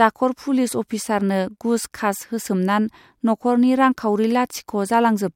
Jakhar police अफिसारनो गुस खास होसोमनान न'खरनि रांखावरि लाथिख' जालांजोबदों.